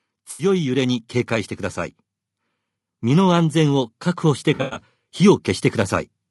強い揺れに警戒してください。身の安全を確保してから火を消してください。